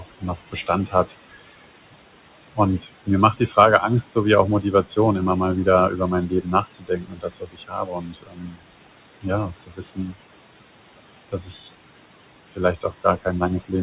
auch noch Bestand hat? Und mir macht die Frage Angst sowie auch Motivation, immer mal wieder über mein Leben nachzudenken und das, was ich habe. Und ähm, ja, zu wissen, dass ich vielleicht auch gar kein langes Leben mehr